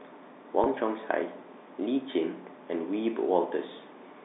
Wong Chong Sai Lee Tjin and Wiebe Wolters